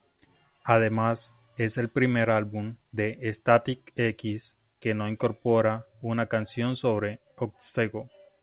Además, es el primer álbum de Static-X que no incorpora una canción sobre "otsego".